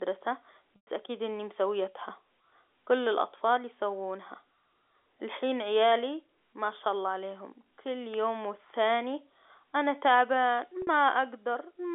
المدرسة، بس أكيد إني مسويتها، كل الأطفال يسوونها، الحين عيالي ما شا الله عليهم كل يوم والثاني أنا تعبان ، ما أقدر